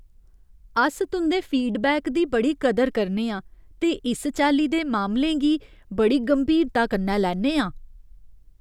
अस तुं'दे फीडबैक दी बड़ी कदर करने आं ते इस चाल्ली दे मामलें गी बड़ी गंभीरता कन्नै लैन्ने आं।